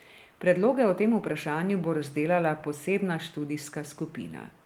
Predloge o tem vprašanju bo razdelala posebna študijska skupina.